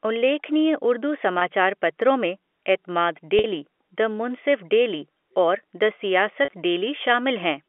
उल्लेखनीय उर्दू समाचार पत्रों में Etemaad daily, the Munsif daily और द सियासत डेली शामिल हैं।